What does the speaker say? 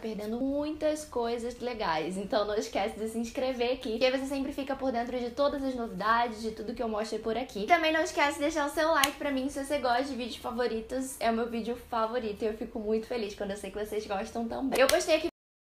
perdendo muitas coisas legais. Então não esquece de se inscrever aqui, que aí você sempre fica por dentro de todas todas as novidades, de tudo que eu mostro por aqui. Também não esquece de deixar o seu like pra mim se você gosta de vídeos favoritos. É o meu vídeo favorito e eu fico muito feliz quando eu sei que vocês gostam também. Eu postei aqui vocês